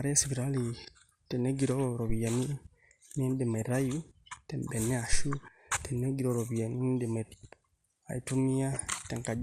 esipitali tenegiroo iropiyiani niindim aitayu tembene aashu tenegiroo iropiyiani niindim aitumia tenkajino